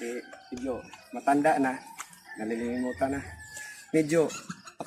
Okay, medyo matanda na. Nalilimutan na. Medyo